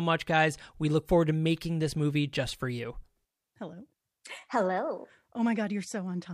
much, guys. We look forward to making this movie just for you. Hello. Hello. Oh my God, you're so on